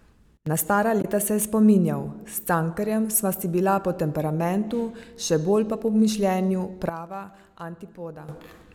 Na stara leta se je spominjal: "S Cankarjem sva si bila po temperamentu, še bolj pa po mišljenju prava antipoda.